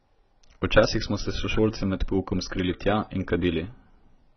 Včasih so se sošolci med poukom skrili tja in kadili.